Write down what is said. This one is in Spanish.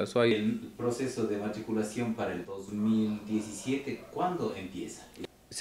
La y El proceso de matriculación para el 2017, ¿cuándo empieza? se